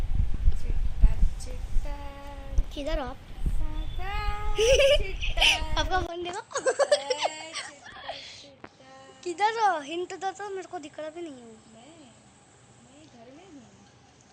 किधर हो आप आपका फोन देखो किधर हिंट दो तो, तो मेरे को दिख रहा भी नहीं है मैं मैं घर में हूं